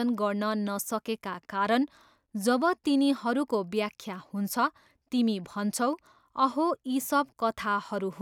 गर्न नसकेका कारण, जब तिनीहरूको व्याख्या हुन्छ, तिमी भन्छौ, अहो, यी सब कथाहरू